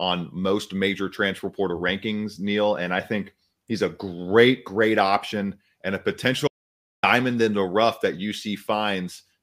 on most major transfer portal rankings, Neil. And I think he's a great, great option and a potential diamond in the rough that UC finds